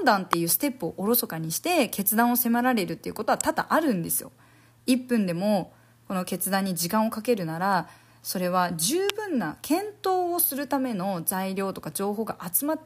断っていうステップをおろそかにして決断を迫られるっていうことは多々あるんですよ。1分でもこの決断に時間をかけるならそれは十分な検討をするための材料とか情報が集まって